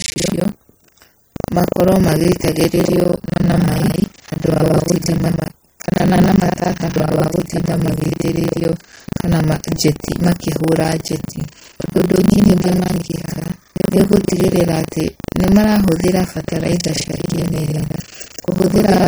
macio makorwo magĩitagĩrĩrio na maĩ kana na matata handũ ha gũtinda magĩitĩrĩrio kana makĩhũra njeti. Ũndũ ũngĩ ningĩ mangĩka nĩ gũtigĩrĩra atĩ nĩ marahũthĩra mbataraitha cia kĩmerera, kũhũthĩra